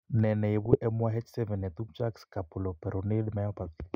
Ne ne ibu MYH7 ne tupcho ak scapuloperoneal myopathy?